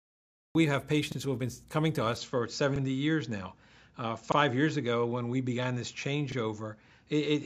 We have patients who have been coming to us for 70 years now. Uh, five years ago, when we began this changeover, it, it,